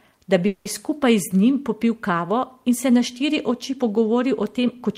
da bi skupaj z njim popil kavo in se na štiri oči pogovoril o tem